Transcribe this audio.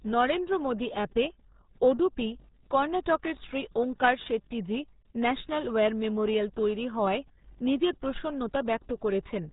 নরেন্দ্র মোদী অ্যাপে ওড়ুপী, কর্ণাটকের Shri Omkar Shettyji national war memorial তৈরি হওয়ায় নিজের প্রসন্নতা ব্যক্ত করেছেন।